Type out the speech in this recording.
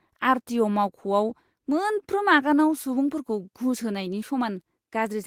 RTO. मावख'आव मोनफ्रोम आगानाव सुबुंफोरखौ घुस होनायनि समान गाज्रि